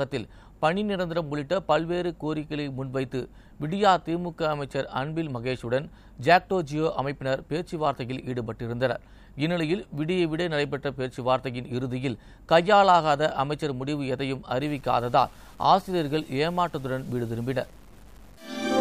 வளாகத்தில் பணி நிரந்தரம் உள்ளிட்ட பல்வேறு கோரிக்கைகளை முன்வைத்து விடியா திமுக அமைச்சர் அன்பில் மகேஷுடன் ஜாக்டோ ஜியோ அமைப்பினர் பேச்சுவார்த்தையில் ஈடுபட்டிருந்தனர் இந்நிலையில் விடிய விட நடைபெற்ற பேச்சுவார்த்தையின் இறுதியில் கையாளாகாத அமைச்சர் முடிவு எதையும் அறிவிக்காததால் ஆசிரியர்கள் ஏமாற்றத்துடன் வீடு திரும்பினர்